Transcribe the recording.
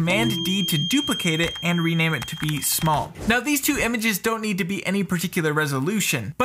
Command D to duplicate it and rename it to be small. Now these two images don't need to be any particular resolution,